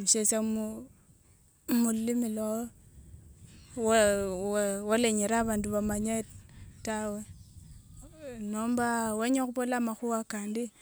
omushesia mu, mululimi lwao wawe walenye abandu bamanye tawe, nomba wenya khubola amakhuwa kandi